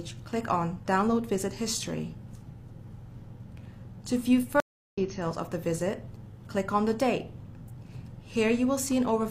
click on Download Visit History. To view further details of the visit, click on the date. Here you will see an overview